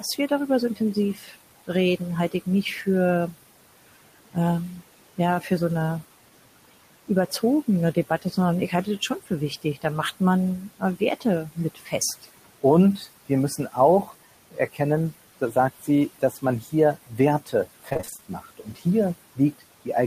dass wir darüber so intensiv reden, halte ich nicht für ähm, ja, für so eine überzogene Debatte, sondern ich halte das schon für wichtig. Da macht man äh, Werte mit fest. Und wir müssen auch erkennen, da sagt sie, dass man hier Werte festmacht. Und hier liegt die eigentliche